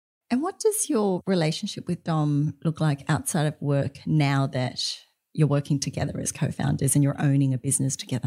And what does your relationship with Dom look like outside of work now that you're working together as co founders and you're owning a business together?